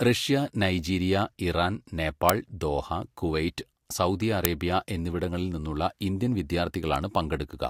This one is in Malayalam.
Russia, Nigeria, Iran, Nepal, Doha, Kuwait, Saudi Arabia എന്നിവിടങ്ങളിൽ നിന്നുള്ള ഇന്ത്യൻ വിദ്യാർത്ഥികളാണ് പങ്കെടുക്കുക.